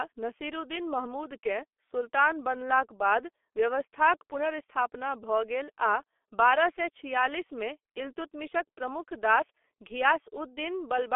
नासिरुद्दीन महमूदकेँ सुल्तान बनलाक बाद व्यवस्थाक पुनर्स्थापना भऽ गेल आ बारह सए छियालिस मे इल्तुतमिशक प्रमुख दास घियास उद दीन